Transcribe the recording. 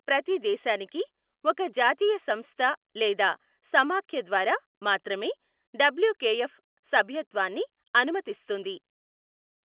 ప్రతి దేశానికి ఒక జాతీయ సంస్థ లేదా సమాఖ్య ద్వారా మాత్రమే డబ్ల్యుకెఎఫ్ సభ్యత్వాన్ని అనుమతిస్తుంది.